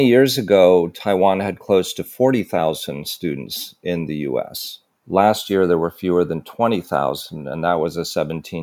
years ago, Taiwan had close to 40,000 students in the US. Last year, there were fewer than 20,000, and that was a 17%